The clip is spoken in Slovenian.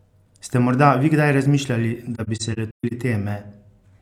Ste morda vi kdaj razmišljali, da bi se lotili teme?